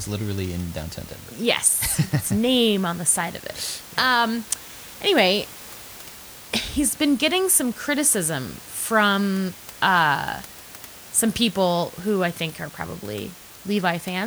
literally in downtown Denver. Yes. Its name on the side of it. Yeah. Um anyway, he's been getting some criticism from uh some people who I think are probably Levi fans